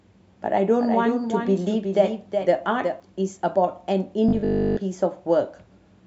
but I don't want to believe that the art is about an individual piece of work